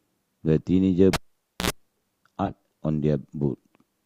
the teenager hard on their boat